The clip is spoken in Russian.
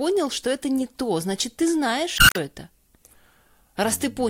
понял, что это не то. Значит, ты знаешь, это. Раз ты понял,